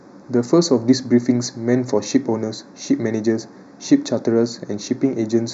the first of these briefings meant for shipowners ship managers ship charterers and shipping agents